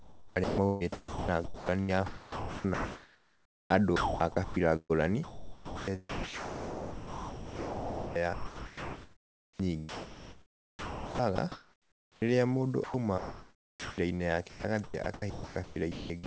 arĩa maumĩte mĩena ngũrani ya bũrũri kana andũ a kabira ngũrani, nĩ gũcenjetie mũno mĩtugo ya ũndũire ya kabira nyingĩ. Tondũ nĩ ũkoraga, rĩrĩa mũndũ auma kabira-inĩ yake athiĩ akahika kabira-inĩ ĩngĩ,